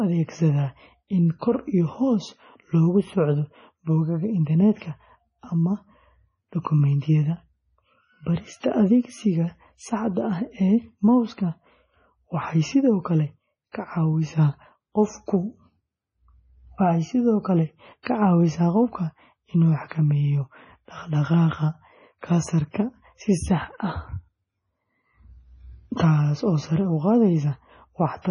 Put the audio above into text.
adeegsadaa in kor iyo hoos loogu socdo bogagga internetka ama dukumiintiyada. Barista adeegsiga saxda ah ee mouska waxay sidoo kale ka caawisaa qofka inuu xakameeyo dhaqdhaqaaqa cursor-ka si sax ah, taasoo sare u qaadaysa waxtarka.